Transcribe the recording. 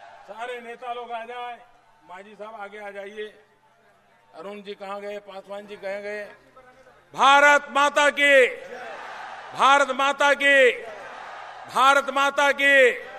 सारे नेता लोग आ जाए माजी साहब आगे आ जाइए अरुण जी कहाँ गए पासवान जी कहे गए भारत माता की भारत माता की भारत माता की